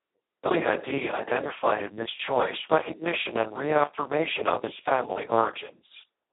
Ilaiah d identified in this choice recognition and reaffirmation of his family origins.